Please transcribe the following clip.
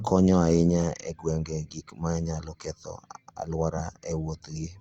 konyo ahinya e geng'o gik manyalo ketho alwora e Wuothgi